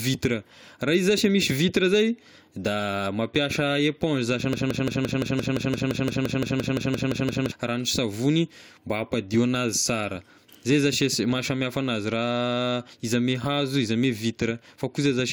vitre ah, raha io zashy a misy vitre zay da mampiasa eponzy zashy agnao rano-savony mba hampadio anazy sara, izay zashy shy maha samy hafa anazy raha izy ame hazo izy ame vitre ah, fa koa zay zashy